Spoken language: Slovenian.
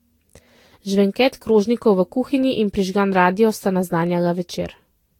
Žvenket krožnikov v kuhinji in prižgan radio sta naznanjala večer.